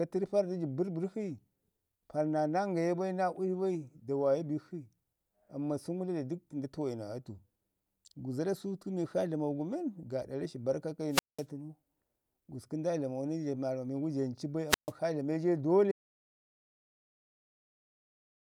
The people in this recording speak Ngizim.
katərri, parr da jəb bərrbərr shi, parr naa nanga ye bai naa da waani dikshi, amman sən gu dani dək nda tuwagu naa atu. Gusku zada sutku mi akshi aa dlamo gu man gaaɗa rashin barrkakwinaa tənu, gusku nda dlamo nən ja mwimamin gu jam cu bai akshi aa dlame ja i dolle.